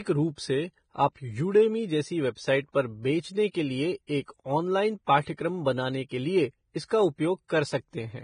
रूप से, आप यूडेमी जैसी वेबसाइट पर बेचने के लिए एक ऑनलाइन पाठ्यक्रम बनाने के लिए इसका उपयोग कर सकते हैं।